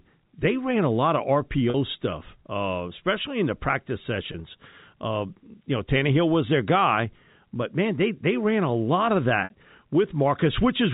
they ran a lot of RPO stuff, uh, especially in the practice sessions. Uh, you know, Tannehill was their guy, but man, they, they ran a lot of that with Marcus, which is